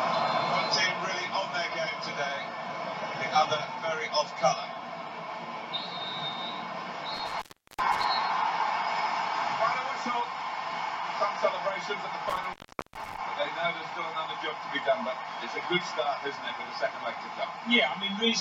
whistle. Some celebrations at the but they know there's still another job to be done. But it's a good start, isn't it, with the second leg to come? Yeah, I mean, reasons